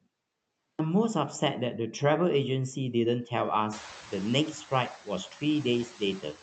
I'm most upset that the travel agency didn't tell us the next flight was three days later